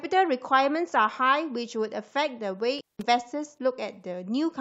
capital requirements are high which would affect the way investors looked at the newcomers